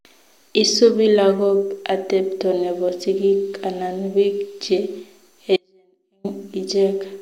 Isubii lagok atepto nebo sigik anan biik che ichek